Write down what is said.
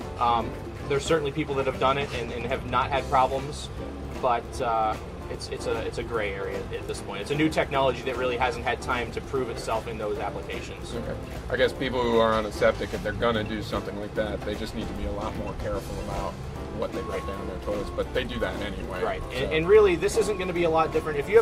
Um, there's certainly people that have done it and, and have not had problems, but uh, it's it's a it's a gray area at this point. It's a new technology that really hasn't had time to prove itself in those applications. Okay. I guess people who are on a septic, if they're gonna do something like that, they just need to be a lot more careful about what they write down their toilets, but they do that anyway. Right, so. and, and, really, this isn't going to be a lot different. If you have